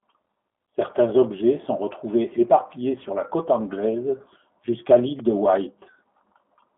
Certains objets sont retrouvés éparpillés sur la côte anglaise jusqu'à l'île de Wight.